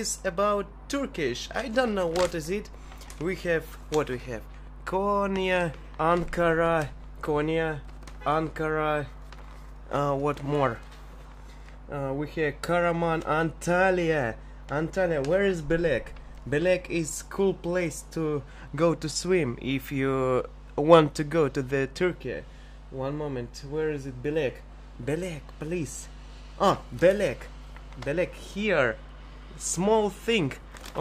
This about Turkish. I don't know what is it. We have what we have. Konya, Ankara, Konya, Ankara. Uh, what more? Uh, we have Karaman, Antalya. Antalya, where is Belek? Belek is cool place to go to swim if you want to go to the Turkey. One moment, where is it Belek? Belek, please. Ah, Belek. Belek here. Small thing